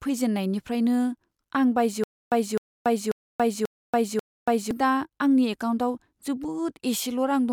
फैजेननायनिफ्रायनो, आं बायजोयाव दा आंनि एकाउन्टाव जोबोद एसेल' रां